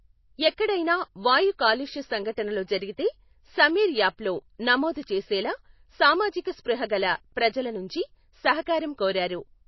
ఎక్కడైనా వాయు కాలుష్య సంఘటనలు జరిగితే సమీర్ యాప్లో నమోదు చేసేలా సామాజిక స్ఫృహ గల ప్రజల నుంచి సహకారం కోరారు.